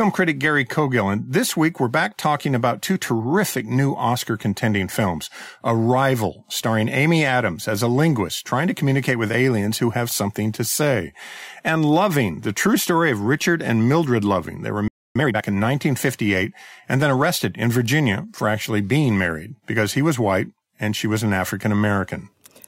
film critic Gary Cogill, and this week we're back talking about two terrific new Oscar contending films. Arrival, starring Amy Adams as a linguist trying to communicate with aliens who have something to say. And Loving, the true story of Richard and Mildred Loving. They were married back in 1958 and then arrested in Virginia for actually being married because he was white and she was an African American.